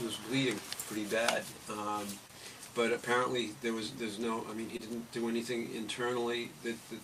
was bleeding pretty bad. Um, but apparently there was there's no I mean he didn't do anything internally that, that